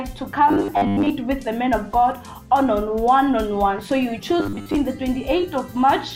to come and meet with the men of God on on one on one. So you choose between the 28th of March